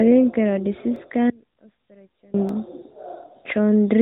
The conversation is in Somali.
daweyn karaa discecans osteochondritis?